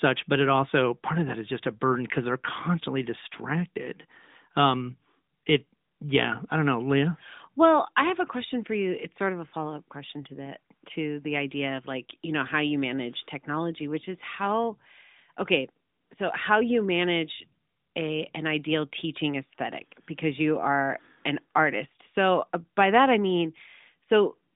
such, but it also, part of that is just a burden because they're constantly distracted. Um, it, yeah, I don't know, Leah. Well, I have a question for you. It's sort of a follow up question to that to the idea of like, you know, how you manage technology, which is how, okay, so how you manage a an ideal teaching aesthetic because you are an artist. So uh, by that I mean, so